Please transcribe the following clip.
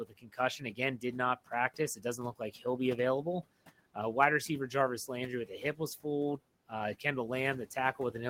with a concussion again did not practice. It doesn't look like he'll be available. Uh, wide receiver Jarvis Landry with a hip was full. Uh, Kendall Lamm, the tackle with an